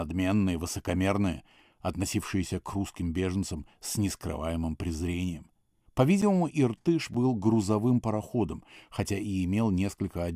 надменные, высокомерные, относившиеся к русским беженцам с нескрываемым презрением. По-видимому, Иртыш был грузовым пароходом, хотя и имел несколько